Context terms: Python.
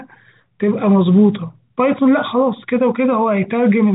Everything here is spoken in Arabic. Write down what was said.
تبقى مظبوطة بايثون لا خلاص كده وكده هو هيترجم